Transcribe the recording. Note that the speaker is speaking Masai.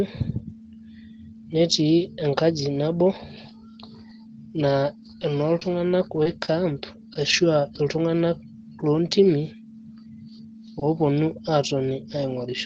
netii enkaji nabo naa enooltung`anak oi camp ashua iltung`anak loontimi ooponu aatoni aing`orisho.